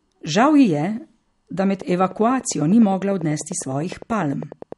Žal ji je, da med evakuacijo ni mogla odnesti svojih palm.